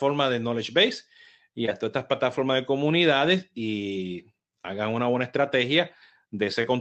de Knowledge Base y a todas estas plataformas de comunidades y hagan una buena estrategia de ese